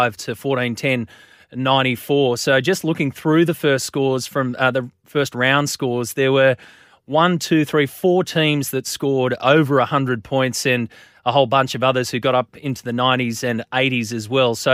to 14, 10, 94. So just looking through the first scores from uh, the first round scores, there were one, two, three, four teams that scored over 100 points and a whole bunch of others who got up into the 90s and 80s as well. So